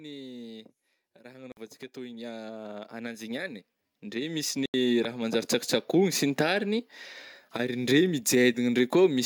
ny ih raha nagnaovantsika toy nia-agnazy igny agny eh, ndre misy gny raha manjary tsakotsakoy sy ny tarigny ary indre mijedagna ndre koa